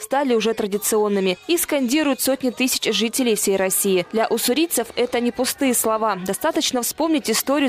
стали уже традиционными и скандируют сотни тысяч жителей всей России. Для уссурийцев это не пустые слова. Достаточно вспомнить историю